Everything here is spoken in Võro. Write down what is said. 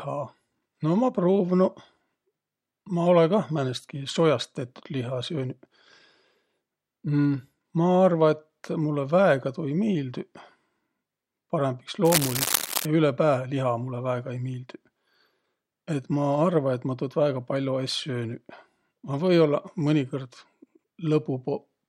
no ma pruuvnuq. Ma olõ kah määnestki sojast tettüt lihha söönüq. Ma arva, et mullõ väega tuu ei miildüq, parõmb iks loomulik. Ja ülepää liha mullõ väega ei miildüq. Et ma arva, et ma tuud väega pall'o es söönüq. A või-ollaq mõnikõrd lõbu